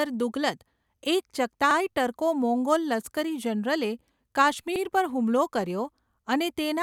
દુગલત, એક Chagatai Turco Mongol લશ્કરી જનરલે કાશ્મીર પર હુમલો કર્યો અને તેના